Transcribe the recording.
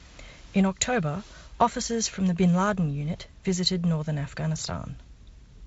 In October, officers from the Bin Laden unit visited northern Afghanistan.